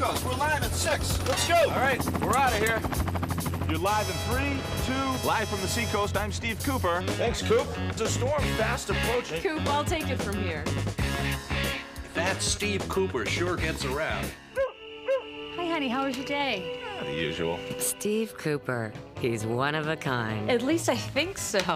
we're live at 6. Let's go. All right, we're out of here. You're live in three, two, live from the seacoast. I'm Steve Cooper. Thanks, Coop. It's a storm fast approaching. Coop, I'll take it from here. That Steve Cooper sure gets around. Hi, honey. How was your day? Yeah, the usual. Steve Cooper. He's one of a kind. At least I think so.